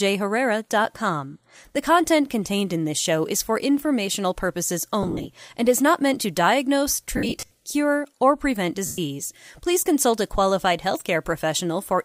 drjherrera.com. The content contained in this show is for informational purposes only and is not meant to diagnose, treat, cure, or prevent disease. Please consult a qualified healthcare professional for